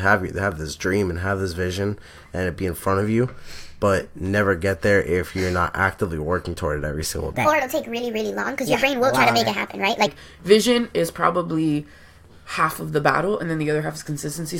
have have this dream and have this vision and it be in front of you, but never get there if you're not actively working toward it every single day. Or it'll take really really long because your brain will try to longer. make it happen, right? Like vision is probably half of the battle and then the other half is consistency